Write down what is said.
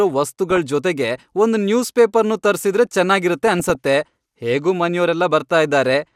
ವಸ್ತುಗಳ್ ಜೊತೆಗೆ ಒಂದ್ ನ್ಯೂಸ್ ಪೇಪರ್ನೂ ತರ್ಸಿದ್ರೆ ಚೆನಾಗಿರತ್ತೆ ಅನ್ಸತ್ತೆ! ಹೇಗೂ ಮನ್ಯೋರೆಲ್ಲ ಬರ್ತಾ ಇದಾರೆ,